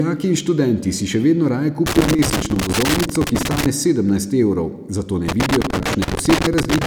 Dijaki in študenti si še vedno raje kupijo mesečno vozovnico, ki stane sedemnajst evrov, zato ne vidijo kakšne posebne razlike